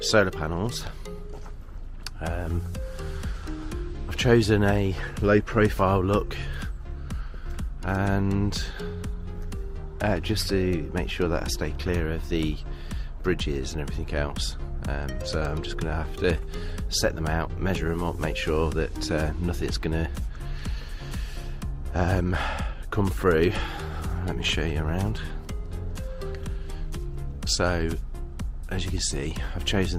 solar panels. Um, I've chosen a low profile look and uh, just to make sure that I stay clear of the bridges and everything else. Um, so I'm just going to have to set them out, measure them up, make sure that uh, nothing's going to um, come through. Let me show you around. So, as you can see, I've chosen